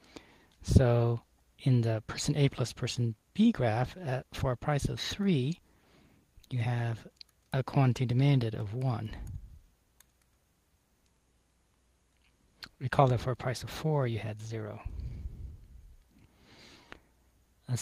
So in the person A plus person B graph at, for a price of 3, you have a quantity demanded of 1. Recall that for a price of 4 you had 0. Let's